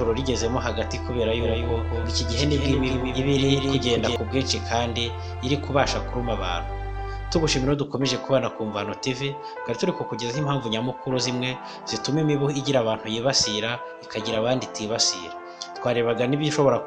rigezemo hagati kubera yuko iki gihe nibwo imibu iba iri kugenda ku bwinshi kandi iri kubasha kuruma abantu tugushimira dukomeje kubana ku mvano tv twari turi kukugezaho impamvu nyamukuru zimwe zituma imibu igira abantu yibasira ikagira abandi itibasira twarebaga n'ibishobora